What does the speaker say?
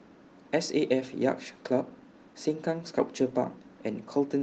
S A F Yacht Club Sengkang Sculpture Park and Carlton